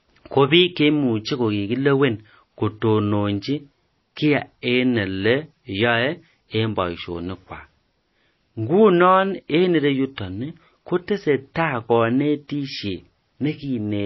ko biik cheimuche kokilewen kotononchi kia en oleyae en boisionik kwai. ngunon enreyuton kotesetai kanetisiet nekinete